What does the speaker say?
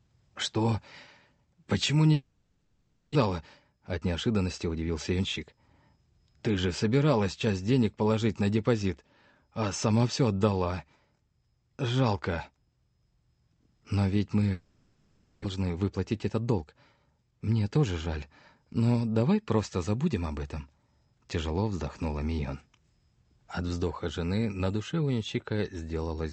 «Что? Почему ничего сказала?» От неожиданности удивился Юнщик. «Ты же собиралась часть денег положить на депозит, а сама все отдала. Жалко». «Но ведь мы должны выплатить этот долг. Мне тоже жаль, но давай просто забудем об этом». Тяжело вздохнула Мион. От вздоха жены на душе у Ничика сделалось